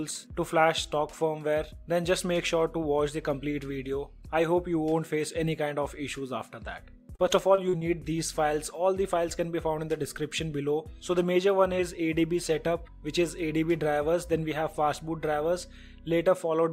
tools to flash stock firmware, then just make sure to watch the complete video. I hope you won't face any kind of issues after that. First of all, you need these files. All the files can be found in the description below. So the major one is ADB setup, which is ADB drivers. Then we have fastboot drivers, later followed